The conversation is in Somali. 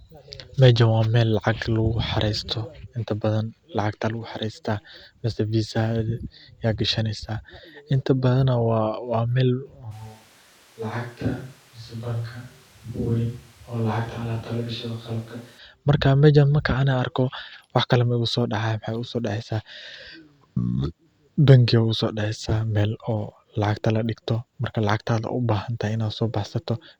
Mashan wa mal lacag lagu xarstoh inta baadan lacagta lagu xarstah masah visa hada gashanisah inta bahan lacagta masah banka waan oo lacagta alabta lagashto qalabka marka mashan marka argo waxkle iguma sodacan wax igu sodacaysah, banki aya igu sodacsah mal oo lacagta la digtoh marka lacagtada ubahantahay ina sobahstoh